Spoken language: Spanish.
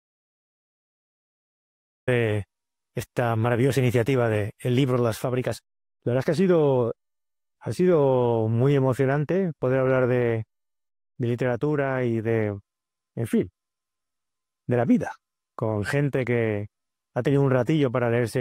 de esta maravillosa iniciativa de El libro de las fábricas. La verdad es que ha sido, ha sido muy emocionante poder hablar de, de literatura y de, en fin, de la vida, con gente que ha tenido un ratillo para leerse